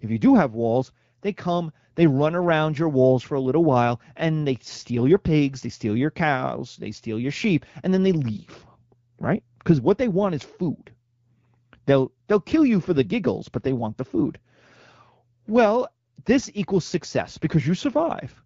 If you do have walls, they come, they run around your walls for a little while, and they steal your pigs, they steal your cows, they steal your sheep, and then they leave, right? Because what they want is food. They'll, they'll kill you for the giggles, but they want the food. Well, this equals success because you survive.